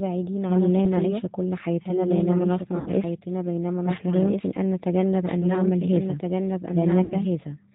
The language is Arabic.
بعيدين عن الخطية؟ هل لا نعيش كل حياتنا بينما نصنع الإسم؟ نحن لا يمكن أن نتجنب أن نعمل هذا لأنك